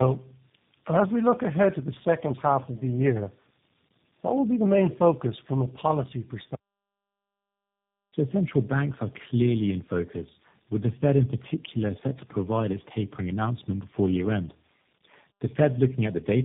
Mo. And as we look ahead to the second half of the year, what will be the main focus from a policy perspective? So, central banks are clearly in focus, with the Fed in particular set to provide its tapering announcement before year end. The Fed's looking at the data